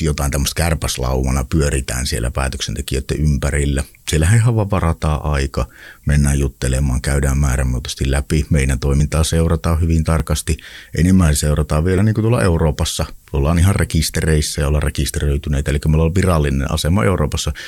jotain tämmöistä kärpäslaumana, pyöritään siellä päätöksentekijöiden ympärillä. Siellähän ihan vaan varataan aika, mennään juttelemaan, käydään määrämuotoisesti läpi, meidän toimintaa seurataan hyvin tarkasti. Enemmän seurataan vielä niin kuin tuolla Euroopassa, ollaan ihan rekistereissä ja ollaan rekisteröityneitä, eli meillä on virallinen asema Euroopassa.